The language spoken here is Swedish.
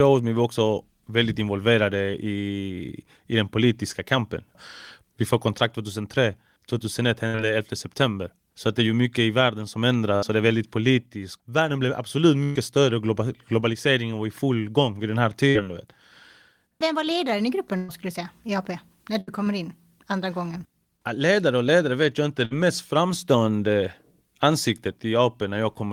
shows, men vi var också väldigt involverade i, i den politiska kampen. Vi får kontrakt 2003, 2001 hände 11 september. Så att det är ju mycket i världen som ändras och det är väldigt politiskt. Världen blev absolut mycket större och globa globaliseringen var i full gång vid den här tiden. Du vet. Vem var ledaren i gruppen då, skulle du säga, i AP? När du kommer in andra gången? Ledare och ledare vet jag inte. Det mest framstående ansiktet i AP när jag kommer